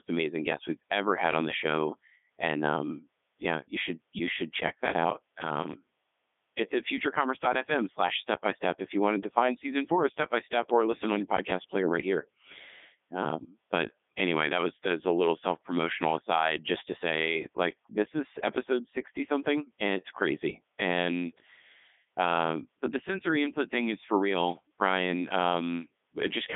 amazing guests we've ever had on the show and um, yeah you should you should check that out um, it's at futurecommerce.fm slash step by step if you wanted to find season four step by step or listen on your podcast player right here. Um, but anyway, that was that's a little self promotional aside, just to say like this is episode sixty something, and it's crazy. And um, but the sensory input thing is for real, Brian. Um, just kind